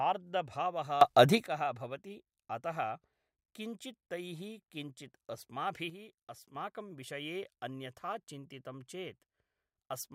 हार्दभावः अधिकः भवति अतः किञ्चित् तैः किञ्चित् अस्माभिः अस्माकं विषये अन्यथा चिन्तितं चेत्